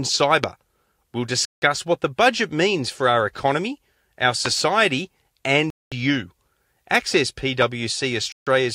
cyber. We'll discuss what the budget means for our economy, our society, and you. Access PwC Australia's